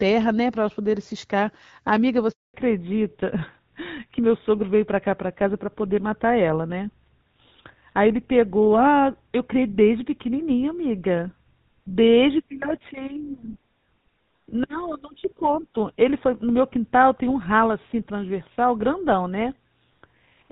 terra, né, para elas poderem ciscar. Amiga, você acredita que meu sogro veio para cá, para casa, para poder matar ela, né? Aí ele pegou, ah, eu criei desde pequenininha, amiga. Desde filhotinho. Não, eu não te conto. Ele foi no meu quintal, tem um ralo assim transversal, grandão, né?